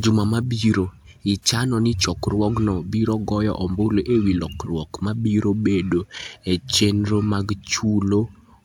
juma mabiro, ichano ni chokruogno biro goyo ombulu e wi lokruok mabiro bedoe e chenro mag chulo